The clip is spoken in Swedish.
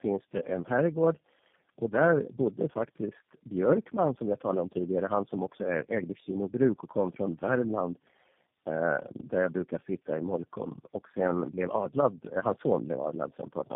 finns det en herrgård och där bodde faktiskt Björkman som jag talade om tidigare, han som också ägde Kimo bruk och kom från Värmland eh, där jag brukar sitta i Molkom och sen blev adlad, eh, hans son blev adlad sen på